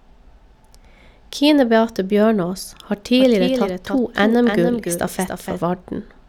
Kine Beate Bjørnås har tidligere tatt to NM-gull i stafett for Varden.